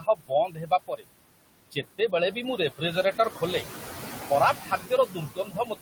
ବନ୍ଦ ହେବା ପରେ ଯେତେବେଳେ ବି ମୁଁ ରେଫ୍ରିଜରେଟର ଖୋଲେ, ଖରାପ ଖାଦ୍ୟର ଦୁର୍ଗନ୍ଧ ମୋତେ